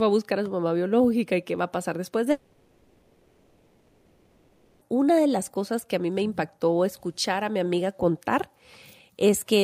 fue a buscar a su mamá biológica y qué va a pasar después de una de las cosas que a mí me impactó escuchar a mi amiga contar es que